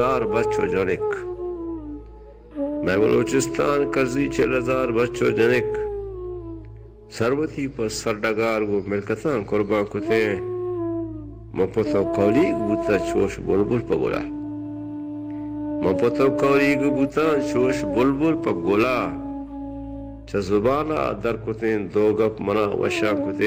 بچو جنک میں بلوچستان کرزی چلزار بچو جنک سروتی پر سرڈگار گو ملکتان قربان کتے ہیں میں کولی کولیگ بوتا چوش بلبل پا گولا میں کولی کولیگ بوتا چوش بلبل پا گولا چا زبانا در کتے ہیں دو گپ منا وشا کتے